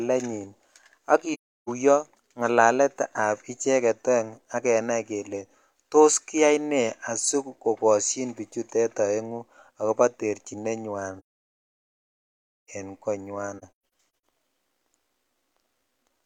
ngalalenyin ak kituyo ngalalet ab icheget oen ak kenai kele tos kiyai ne sikokoshin bichutet oengu akobo terchinenyan en konywanet